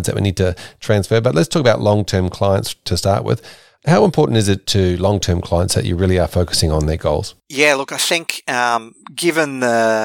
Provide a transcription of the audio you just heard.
that we need to transfer. But let's talk about long term clients to start with. How important is it to long term clients that you really are focusing on their goals? Yeah, look, I think um, given the